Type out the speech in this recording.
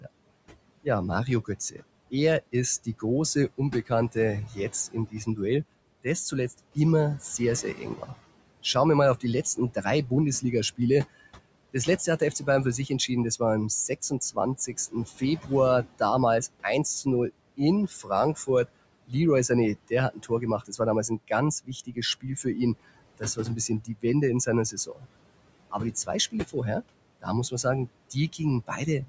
Ja, Mario Götze. Er ist die große Unbekannte jetzt in diesem Duell, das zuletzt immer sehr, sehr eng war. Schauen wir mal auf die letzten drei Bundesligaspiele. Das letzte hat der FC Bayern für sich entschieden. Das war am 26. Februar, damals 1 zu 0 in Frankfurt. Leroy Sané, der hat ein Tor gemacht. Das war damals ein ganz wichtiges Spiel für ihn. Das war so ein bisschen die Wende in seiner Saison. Aber die zwei Spiele vorher, da muss man sagen, die gingen beide